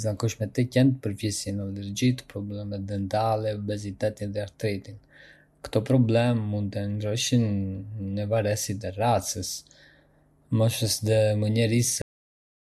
zakonshme tek qentë përfshijnë alergjitë, problemet dentale, obezitetin dhe artritin. Këto probleme mund të ndryshojnë në varësi të racës, moshës dhe mënyrës